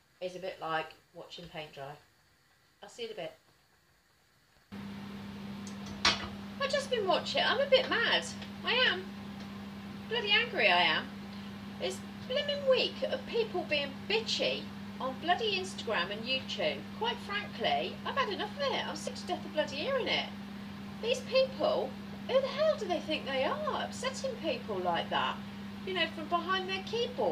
is a bit like watching paint dry. I'll see you in a bit. I've just been watching. I'm a bit mad. I am. Bloody angry I am. It's blimmin' week of people being bitchy on bloody Instagram and YouTube. Quite frankly, I've had enough of it. I'm sick to death of bloody hearing it. These people, who the hell do they think they are? Upsetting people like that. You know, from behind their keyboards.